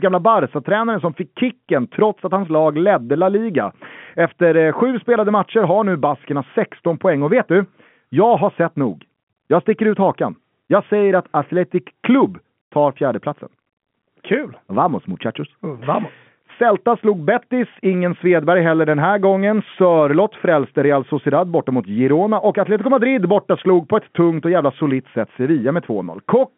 gamla Barca-tränaren som fick kicken trots att hans lag ledde La Liga. Efter eh, sju spelade matcher har nu baskerna 16 poäng och vet du? Jag har sett nog. Jag sticker ut hakan. Jag säger att Athletic Club tar fjärdeplatsen. Kul! Vamos muchachos! Mm, vamos! Celta slog Betis, ingen Svedberg heller den här gången. Sörlott frälste Real Sociedad borta mot Girona och Atletico Madrid borta slog på ett tungt och jävla solitt sätt Sevilla med 2-0. Kocke